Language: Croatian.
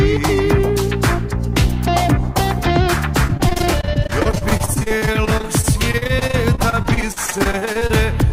Još bih cijelog svijeta bisere